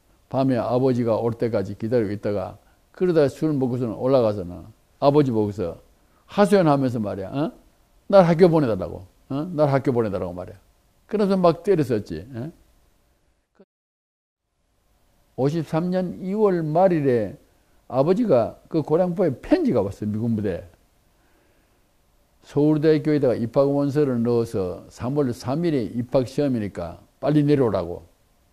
밤에 아버지가 올 때까지 기다리고 있다가 그러다 술 먹고서는 올라가서는 아버지 보고서 하소연하면서 말이야. 어? 날 학교 보내달라고. 어? 날 학교 보내달라고 말이야. 그러면서 막 때렸었지. 어? 53년 2월 말일에 아버지가 그 고량포에 편지가 왔어요. 미군 부대. 서울대학교에다가 입학 원서를 넣어서 3월 3일에 입학 시험이니까 빨리 내려오라고.